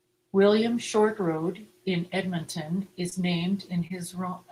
William Short Road in Edmonton is named in his